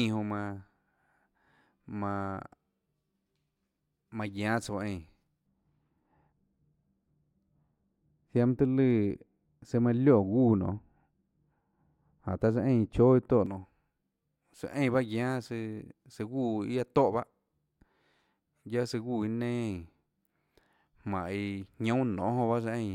jonã manã manã guiánâ tsouã eínã ziaã mønâ tøhê lùã søã manã lioè guúã nonê jánhå taã tsouã eínã chóâ iâ tóhå nonê søã eínã bahâ guiánâ søã guúnã iâ aå tóhã bahâ guiaâ søã guúã iâ neinâ eínã mánhå iå jiónâ ñounê jonã bahâ søã eínã